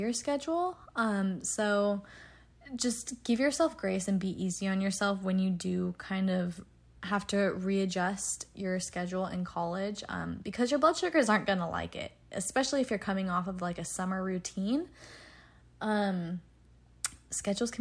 your schedule. Um so just give yourself grace and be easy on yourself when you do kind of have to readjust your schedule in college um, because your blood sugars aren't going to like it, especially if you're coming off of like a summer routine. Um, schedules can